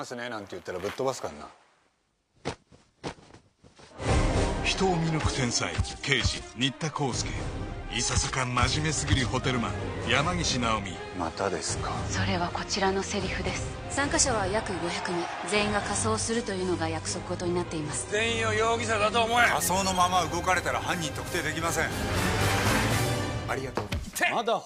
すねなんて言ったらぶっ飛ばすからな人を見抜く天才刑事新田康介いささか真面目すぎるホテルマン山岸直美またですかそれはこちらのセリフです参加者は約500名全員が仮装するというのが約束事になっています全員を容疑者だと思え仮装のまま動かれたら犯人特定できませんありがとうまだ